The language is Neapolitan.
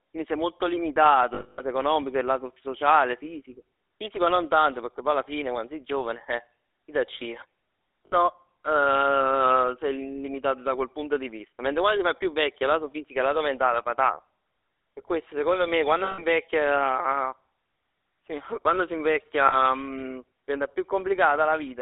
Quindi sei molto limitato lato economico, sul lato sociale, fisico. Fisico non tanto pecchè poj alla fine quann sij giovane chi t'accir. Però sei limitato da quel punto di vista, mentre quando ti fai più vecchio, il lato fisico e il lato mentale fa tanto. P' questo secondo me quando invecchia, quando si invecchia diventa più complicata la vita?